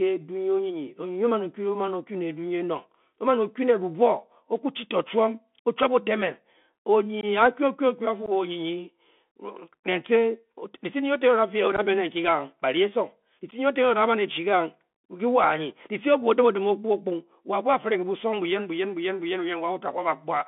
Ke edu nyi onyinyi. onyinyi o man o kyu ne. o–man o–kyu ne edu nyi enong O man o–kyu ne bubuo. o kwu chi to chuom. o–chuap ote men Onyinyia kyuokyu okyu a fu wo onyinyi nentce. ditch ndi ote yeno–da a. o–daabe ne nki gang. bari esong ditci nki ote yen o–da a man echi gang. ki wa a anyi ditce obua o dim odim o–kpu okpung wo abua a fire ke busong buyen buyen buyen buyen buyen wa wo to a kwu a ba kpu a